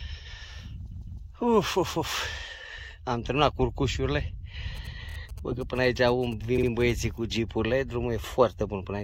Uf, uf, uf. Am terminat curcușurile. Bă, că până aici um, vin băieții cu jeepurile. Drumul e foarte bun, până